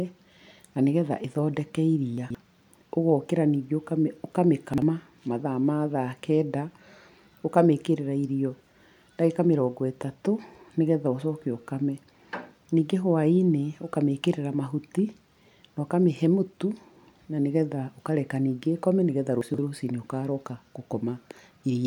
na nĩgetha ĩthondeke iria. Ũgokĩra ningĩ ũkamĩ ũkamĩ kama mathaa ma thaa kenda, ũkamĩkĩrĩra irio ndagĩka mĩrongo ĩtatũ, nĩgetha ũcoke ũkame. Ningĩ hwainĩ, ũkamĩkĩrĩra mahuti, na ũkamĩhe mũtu, na nĩgetha ũkareka ningĩ ĩkome nĩgetha rũciũ rũcinĩ ũkaroka gũkama iria